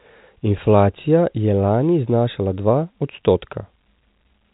Inflacija je lani znašala dva odstotka.